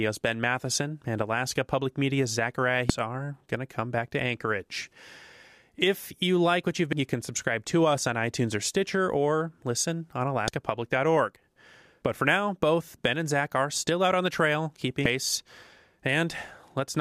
Radio's Ben Matheson and Alaska Public Media's Zachariah Hughes, are going to come back to Anchorage. If you like what you've been you can subscribe to us on iTunes or Stitcher or listen on alaskapublic.org. But for now, both Ben and Zach are still out on the trail, keeping race. And let's